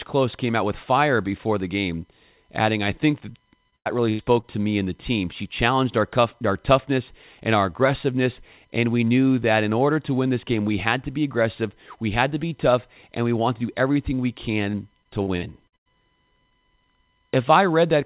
Close came out with fire before the game, adding, "I think that." That really spoke to me and the team. She challenged our, cuff, our toughness and our aggressiveness, and we knew that in order to win this game, we had to be aggressive, we had to be tough, and we want to do everything we can to win. If I read that